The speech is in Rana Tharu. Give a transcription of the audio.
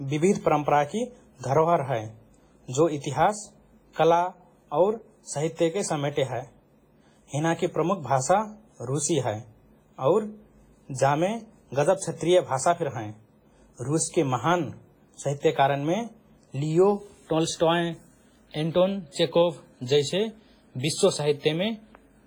विविध परम्पराकि धरोहर हए, जो इतिहास, कला और साहित्यके समेटे हए । हिनाकि प्रमुख भाषा रुसी हए और जामे गजब क्षेत्रीय भाषा फिर हएँ । रुसके महान साहित्यकारनमे लियो टोल्स्टाँय, एन्टोन चेखोव जैसे विश्व साहित्यमे